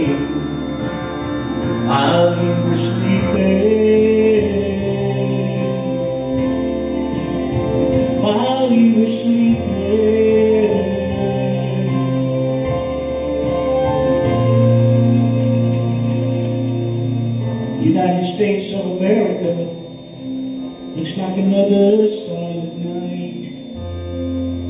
king, while you were sleeping, while you were sleeping. United States of America looks like another silent night.